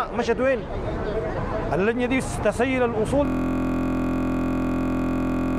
مشت وين اللجنه دي تسيل الاصول